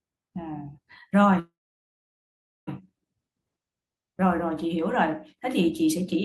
à. rồi rồi rồi chị hiểu rồi thế thì chị sẽ chỉ